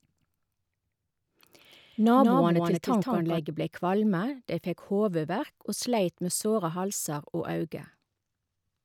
Naboane til tankanlegget blei kvalme, dei fekk hovudverk og sleit med såre halsar og auge.